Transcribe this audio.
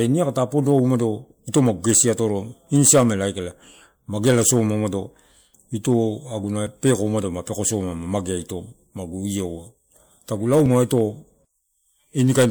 niaka ta apodou ito magu gesi atoro ini siamela aikala, mageala soma umado ito aguna peko magu pekosomamu, magea ito magu io, tagu lauma ito ini kain